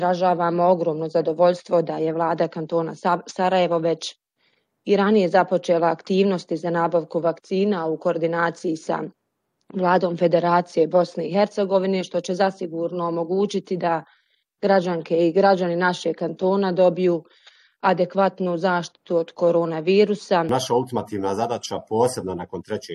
Izražavamo ogromno zadovoljstvo da je vlada kantona Sarajevo već i ranije započela aktivnosti za nabavku vakcina u koordinaciji sa vladom Federacije Bosne i Hercegovine, što će zasigurno omogućiti da građanke i građani naše kantona dobiju adekvatnu zaštitu od koronavirusa. Naša ultimativna zadaća, posebno nakon trećeg